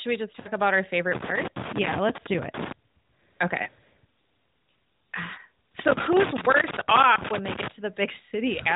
Should we just talk about our favorite parts? Yeah, let's do it. Okay. So who's worse off when they get to the big city,